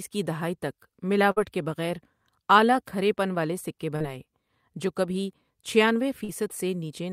کی دہائی تک ملاوٹ کے بغیر اعلیٰ کھرے پن والے سکے بنائے، جو کبھی چھیانوے فیصد سے نیچے